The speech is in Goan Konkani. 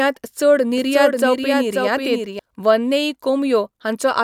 चड निर्यात जावपी निर्यातींत वननेई कोंबयो हांचो